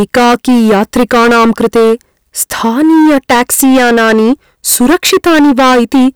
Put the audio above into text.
एकाकीयात्रिकाणां कृते स्थानीयट्याक्सीयानानि सुरक्षितानि वा इति